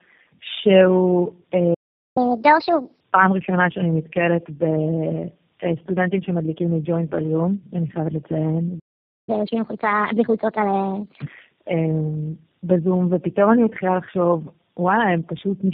שהוא אה, דור שהוא פעם ראשונה שאני נתקלת בסטודנטים אה, שמדליקים לי ג'וינט בזום, אני חייבת לציין, ויושבים חולצה, בלי חולצות על, אה, אה, בזום, ופתאום אני מתחילה לחשוב, וואלה, הם פשוט